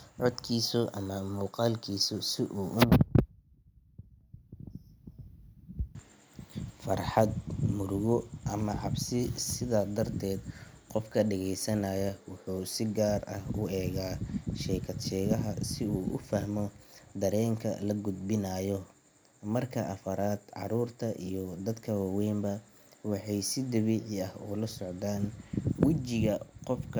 codkiisa ama muuqalkiisa si uu u turjumo farxad, murugo, ama cabsi. Sidaa darteed, qofka dhageysanaya wuxuu si gaar ah u eegaa sheeko-sheegaha si uu u fahmo dareenka la gudbinayo. Marka afaraad, carruurta iyo dadka waweyn ba waxay si dabiici ah ula socdaan wejiga qofka